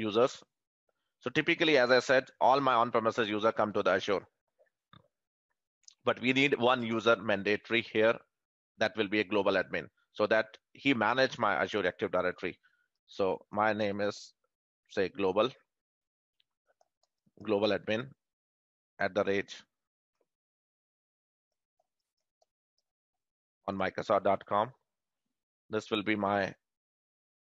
users, so typically, as I said, all my on-premises user come to the Azure. But we need one user mandatory here that will be a global admin so that he manage my Azure Active Directory. So my name is say global, global admin at the rate on microsoft.com. This will be my